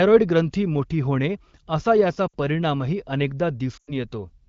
Thyroid ग्रंथी मोठी होणे असा याचा परिणामही अनेकदा दिसून येतो.